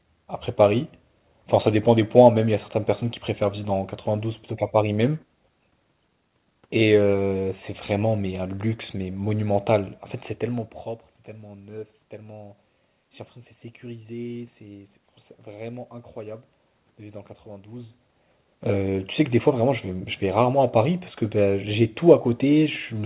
après Paris. Enfin, ça dépend des points, même il y a certaines personnes qui préfèrent vivre dans 92 plutôt qu'à Paris même. Et euh, c'est vraiment mais un luxe mais monumental. En fait, c'est tellement propre, c'est tellement neuf, c'est tellement. J'ai l'impression que c'est sécurisé, c'est c'est- c'est vraiment incroyable de vivre dans le 92. Euh, tu sais que des fois, vraiment, je vais, je vais rarement à Paris parce que ben, j'ai tout à côté, je me